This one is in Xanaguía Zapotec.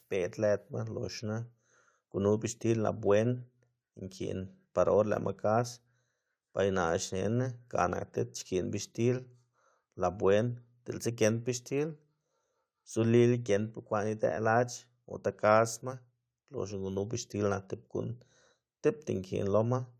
beꞌd lëdma, loxma gunu bixtil laboen nkiꞌn par or lëꞌma gas. Bay naꞌ xnená ga nak diꞌt xkiꞌn bixtil laboen, diꞌltsa giend bixtil zolila giend bekwaꞌn idëꞌ lac̲h ota gasma, loxna gunu bixtil nak tib guꞌn tipta nkiꞌn loma